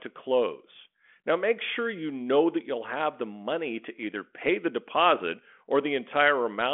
to close? Now, make sure you know that you'll have the money to either pay the deposit or the entire amount